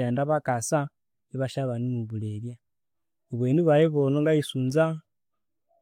bakasa, ibasabya ibane mubulebya. Obugheni bwaghe buno ngaisunza